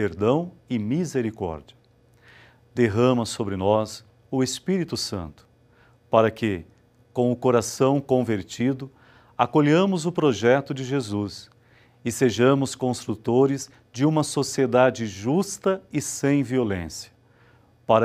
perdão e misericórdia derrama sobre nós o Espírito Santo, para que, com o coração convertido, acolhamos o projeto de Jesus e sejamos construtores de uma sociedade justa e sem violência, para